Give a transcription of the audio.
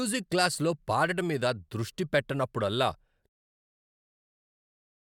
Music క్లాస్లో పాడటం మీద దృష్టి పెట్టనప్పుడల్లా నాకు మా అబ్బాయి మీద కోపమొచ్చేది.